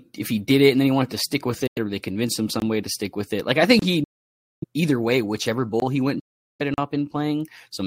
if he did it and then he wanted to stick with it, or they convinced him some way to stick with it. Like I think he either way, whichever bowl he went might have not been playing. So